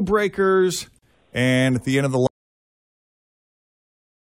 breakers. And at the end of the